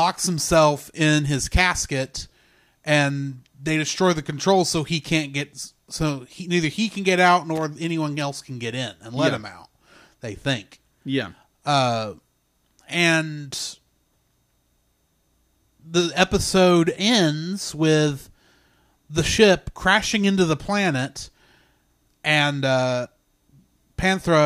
locks himself in his casket, and they destroy the controls so he can't get so he, neither he can get out nor anyone else can get in and let yeah. him out. They think, yeah, uh, and the episode ends with the ship crashing into the planet, and uh, Panthera